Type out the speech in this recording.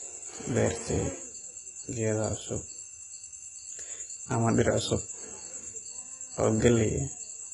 geeda cusub ama dir cusub oo galeey